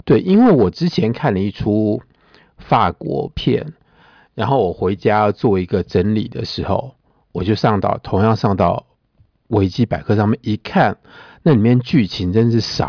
对，因为我之前看了一出法国片，然后我回家做一个整理的时候，我就上到同样上到维基百科上面一看，那里面剧情真是少